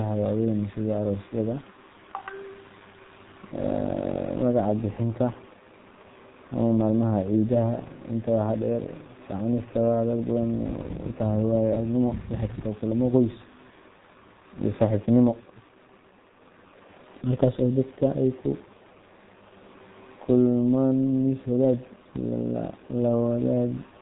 waaweyn sida aroosyada, magaca-bixinta, ama maalmaha ciidaha. Intaa waxaa dheer, sac-cunista waxay dad badan u tahay waayo-aragnimo la xiriirta kulammo qoys iyo saaxiibtinimo, halkaas oo dadka ay ku kulmaan miis wadaag ah, la